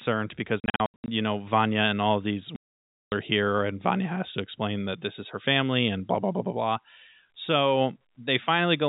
concerned because now, you know, Vanya and all these are here, and Vanya has to explain that this is her family and blah, blah, blah, blah, blah. So they finally go